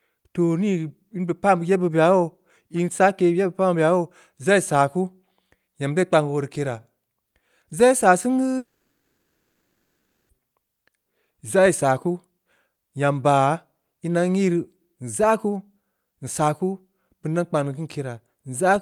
tuu nii, in be pan be yeb beuraa yoo, in sake yebbeu be ya yoo, zaa ii saa kuu, nyam dai kpang oo rii keraa, zai ii saa sen geuuu, Zaa ii saa kuu, nyam baa yaa, ina n-ii rii, nzaa kuu, nsaa kuu, beun dan kpang deu keraa, nzaa